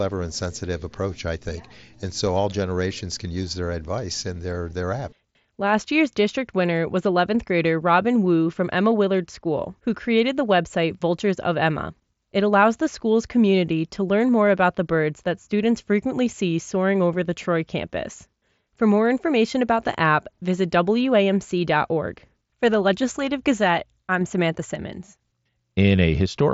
clever and sensitive approach, I think. And so all generations can use their advice in their, their app. Last year's district winner was 11th grader Robin Wu from Emma Willard School, who created the website Vultures of Emma. It allows the school's community to learn more about the birds that students frequently see soaring over the Troy campus. For more information about the app, visit WAMC.org. For the Legislative Gazette, I'm Samantha Simmons. In a historic